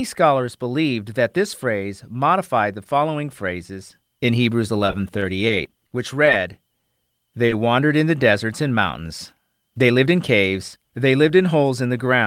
scholars believed that this phrase modified the following phrases in Hebrews 11:38, which read, "They wandered in the deserts and mountains. They lived in caves. They lived in holes in the ground.